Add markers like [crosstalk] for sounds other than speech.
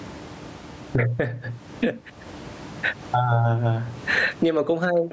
[laughs] À, nhưng mà cũng hay